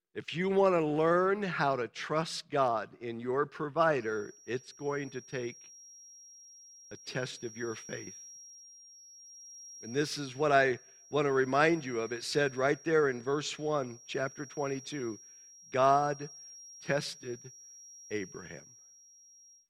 If you want to learn how to trust God in your provider, it's going to take a test of your faith. And this is what I want to remind you of. It said right there in verse 1, chapter 22, God tested Abraham.